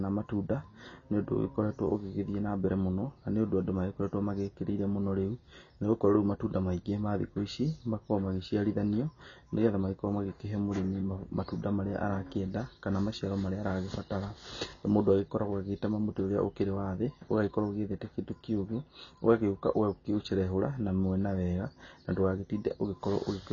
kana matunda nĩ ũndũ ũgĩkoretwo ũgĩgĩthiĩ nambere mũno na nĩ ũndũ andũ magĩkoretwo magĩkĩrĩire mũno rĩu nĩ gũkorwo rĩu matunda maingĩ ma thikũ ici makoragwo magĩciarithanio nĩgetha magĩkorwo magĩkĩhe mũrĩmi matunda marĩa arakĩenda kana maciaro marĩa aragĩbatara. Mũndũ agĩkoragwo agĩgĩtema mũtĩ ũrĩa ũkĩrĩ wa thĩ ũgagĩkorwo ũgĩethete kĩndũ kĩũgĩ, ũgagĩũka ũgacerehũra na mwena wega na ndũgagĩtinde ũgĩkorwo